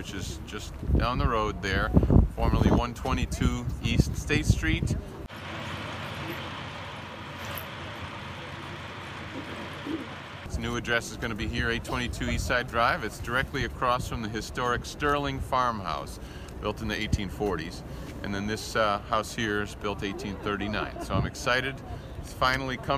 which is just down the road there, formerly 122 East State Street. Its new address is going to be here, 822 East Side Drive. It's directly across from the historic Sterling Farmhouse, built in the 1840s. And then this uh, house here is built 1839. So I'm excited. It's finally come